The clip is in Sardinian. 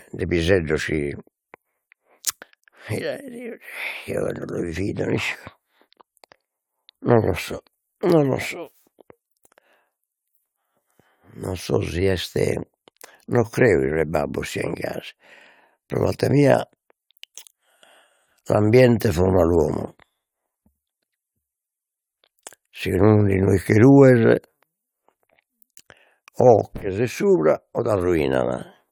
de piseddos chi s'ira 'e Deu, eo cando los vido no isco non lo so non lo so non so si est, non creo chi sos babbos sien gasi, pro parte mia s'ambiente forma l'uomo, segundu inue che rues o che ses subra o t'arruinan